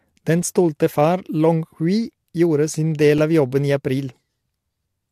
Den stolte far Long Hui gjorde sin del av jobben i april.